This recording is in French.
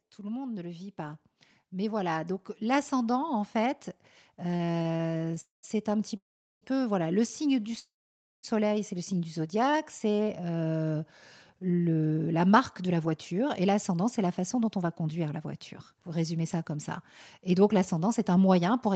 Tout le monde ne le vit pas. Mais voilà, donc l'ascendant, en fait, euh, c'est un petit peu, voilà, le signe du soleil, c'est le signe du zodiaque, c'est... Euh, le, la marque de la voiture et l'ascendance c'est la façon dont on va conduire la voiture. Vous résumez ça comme ça. Et donc l'ascendance est un moyen pour